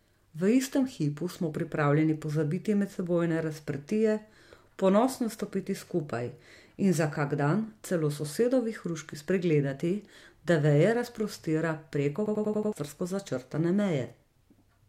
V istem hipu smo pripravljeni pozabiti medsebojne razprtije, ponosno stopiti skupaj in za kak dan celo sosedovi hruški spregledati, da veje razprostira preko katastrsko začrtane meje.